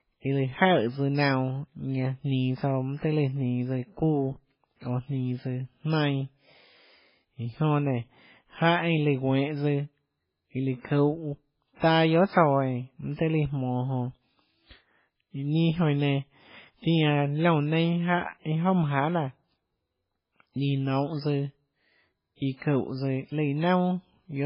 lùã jaøè tsøã naunã ñanã jninå tsouã mønâ tøhê lùã jninå tsøã çuuã oå jninå tsøã jnainã iã jonã nénå jáhã eínã lùã guenhå tsøã iã lùã çuhå taâ guiohà tsouã eínã mønâ tøhê lùã jmonå jonã ninâ jonã iã nenã zianã liónã neinâ jáhã iâ jouà manâ jahà laã iã nounhå tsøã iã çúhå tsøã lùã iâ naunà guiohà